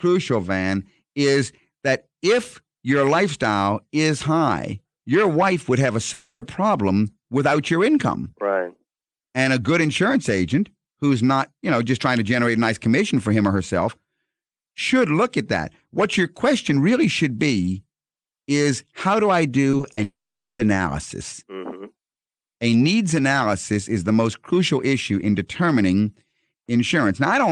crucial, Van, is that if your lifestyle is high, your wife would have a severe problem without your income. Right. And a good insurance agent who's not, you know, just trying to generate a nice commission for him or herself should look at that. What your question really should be is how do I do a analysis? Mm-hmm a needs analysis is the most crucial issue in determining insurance. Now, I don't